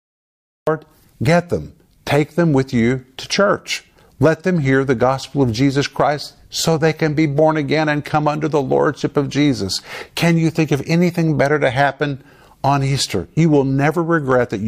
Lord Get them, take them with you to church. Let them hear the gospel of Jesus Christ so they can be born again and come under the lordship of Jesus. Can you think of anything better to happen on Easter? You will never regret that